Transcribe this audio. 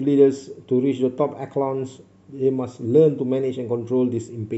leaders to reach the top echelons they must learn to manage and control this